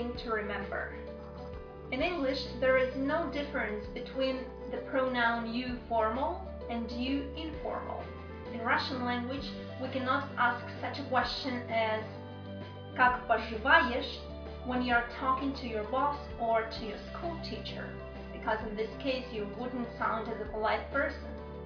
thing to remember. In English, there is no difference between the pronoun you formal and you informal. In Russian language, we cannot ask such a question as как поживаешь when you are talking to your boss or to your school teacher, because in this case you wouldn't sound as a polite person.